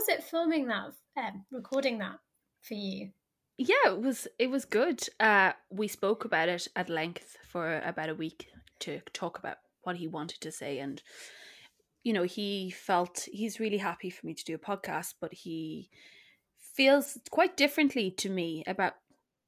was it filming that, um, recording that for you? yeah, it was it was good. Uh, we spoke about it at length for about a week to talk about what he wanted to say, and you know he felt he's really happy for me to do a podcast, but he feels quite differently to me about